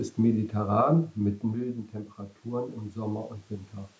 ist mediterran mit milden Temperaturen im Sommer und Winter.